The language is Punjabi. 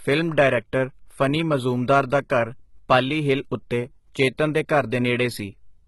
ਫਿਲਮ ਡਾਇਰੈਕਟਰ, ਫਨੀ ਮਜੁਮਦਾਰ ਦਾ ਘਰ ਪਾਲੀ ਹਿਲ ਉਤੇ ਚੇਤਨ ਦੇ ਘਰ ਦੇ ਨੇੜੇ ਸੀ.